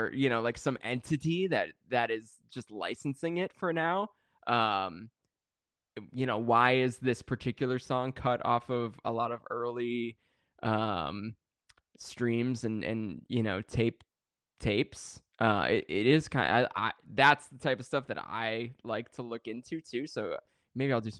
you know like some entity that that is just licensing it for now? Um, you know why is this particular song cut off of a lot of early um, streams and and you know tape tapes? Uh, it, it is kind of I, I, that's the type of stuff that I like to look into too. So maybe I'll do some